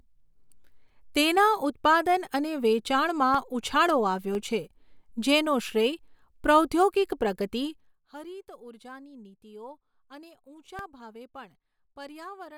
તેના ઉત્પાદન અને વેચાણમાં ઉછાળો આવ્યો છે, જેનો શ્રેય પ્રૌદ્યોગિક પ્રગતિ, હરિત ઉર્જાની નીતિઓ અને ઉંચા ભાવે પણ પર્યાવરણને